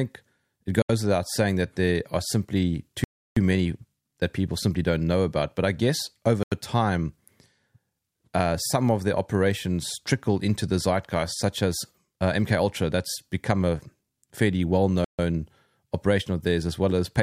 think it goes without saying that there are simply too many that people simply don't know about. But I guess over time, uh, some of their operations trickle into the zeitgeist, such as uh, MK Ultra. That's become a fairly well-known operation of theirs, as well as